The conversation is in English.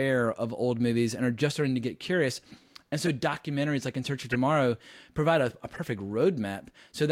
aware of old movies and are just starting to get curious. And so documentaries like In Search of Tomorrow provide a, a, perfect roadmap. So they're